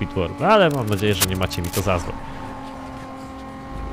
Speed World, ale mam nadzieję, że nie macie mi to za złe.